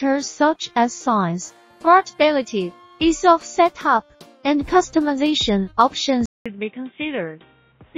such as size, portability, ease of setup, and customization options should be considered.